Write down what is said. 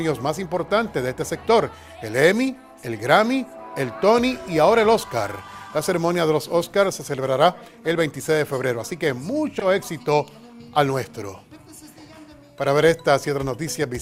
más importantes de este sector, el Emmy, el Grammy, el Tony y ahora el Oscar. La ceremonia de los Oscars se celebrará el 26 de febrero, así que mucho éxito al nuestro. Para ver estas y otras noticias